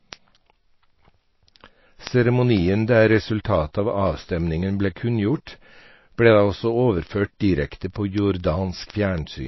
Seremonien der resultatet av avstemningen ble kunngjort, ble da også overført direkte på jordansk fjernsyn.